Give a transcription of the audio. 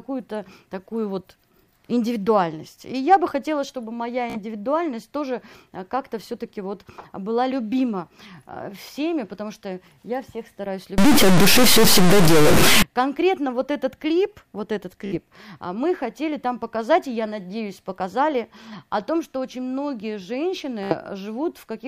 какую-то такую вот индивидуальность. И я бы хотела, чтобы моя индивидуальность тоже э, как-то все-таки вот была любима э, всеми, потому что я всех стараюсь любить, от души все всегда делаю. Конкретно вот этот клип, вот этот клип, а, мы хотели там показать, и я надеюсь, показали, о том, что очень многие женщины живут в каких-то